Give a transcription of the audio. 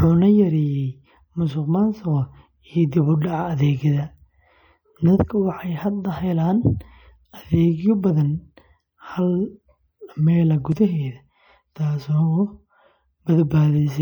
wuxuuna yareeyey musuqmaasuqa iyo dib-u-dhaca adeegyada. Dadku waxay hadda helaan adeegyo badan hal meel gudaheeda, taasoo badbaadisay